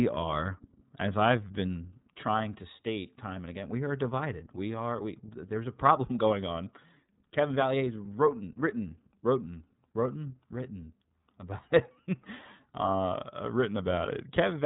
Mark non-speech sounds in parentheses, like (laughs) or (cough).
are, as I've been trying to state time and again, we are divided. We are we. There's a problem (laughs) going on. Kevin is written, written, written, written, written about it. (laughs) Uh, uh, written about it. Kevin